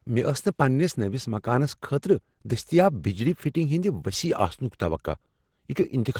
، مےٚ ٲس نہٕ پنٛنس نٔوس مکانس خٲطرٕ دستیاب بجلی فِٹِنگ ہندِ وصیح آسنٗك توقع ،یہ چھ انتخابن